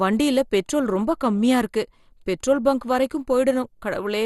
வண்டியில பெட்ரோல் ரொம்ப கம்மியா இருக்கு.பெட்ரோல் பங்க் வரைக்கும் போயிடனும் கடவுளே.